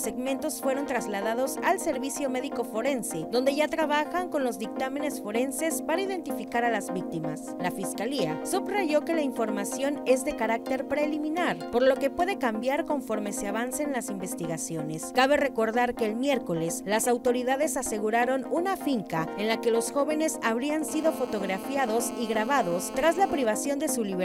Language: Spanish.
segmentos fueron trasladados al Servicio Médico Forense, donde ya trabajan con los dictámenes forenses para identificar a las víctimas. La Fiscalía subrayó que la información es de carácter preliminar, por lo que puede cambiar conforme se avancen las investigaciones. Cabe recordar que el miércoles las autoridades aseguraron una finca en la que los jóvenes habrían sido fotografiados y grabados tras la privación de su libertad